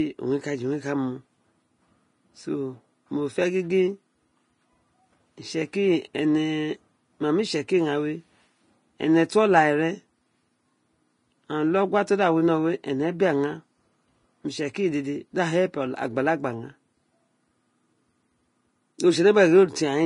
owan re ka je owun re ka mo mo fe gin gin itse kiri ene mami itse kiri ghan dede ene to ọ da winó ene bi ee aghaan bi itsekifi dede dr a utienyin gbi agbalagba ahan di oritee nebuwe dro àgháàn ni